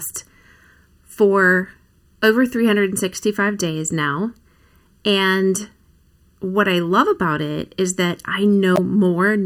for over 365 days now. And what I love about it is that I know more